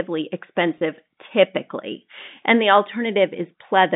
expensive typically, and the alternative is pleather,